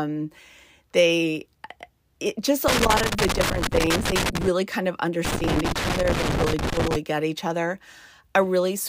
Um, they it, just a lot of the different things. They really kind of understand each other. They really totally get each other. A really